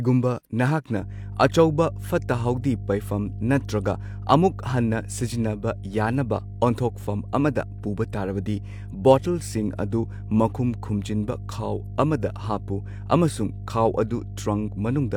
ꯀꯔꯤꯒꯨꯝꯕ ꯅꯍꯥꯛꯅ ꯑꯆꯧꯕ ꯐꯠꯇ ꯍꯥꯎꯗꯤ ꯄꯩꯐꯝ ꯅꯠꯇ꯭ꯔꯒ ꯑꯃꯨꯛ ꯍꯟꯅ ꯁꯤꯖꯤꯟꯅꯕ ꯌꯥꯅꯕ ꯑꯣꯟꯊꯣꯛꯐꯝ ꯑꯃꯗ ꯄꯨꯕ ꯇꯥꯔꯕꯗꯤ, ꯕꯣꯇꯜꯁꯤꯡ ꯑꯗꯨ ꯃꯈꯨꯝ ꯈꯨꯝꯖꯤꯟꯕ ꯈꯥꯎ ꯑꯃꯗ ꯍꯥꯞꯄꯨ ꯑꯃꯁꯨꯡ ꯈꯥꯎ ꯑꯗꯨ ꯇ꯭ꯔꯪꯛ ꯃꯅꯨꯡꯗ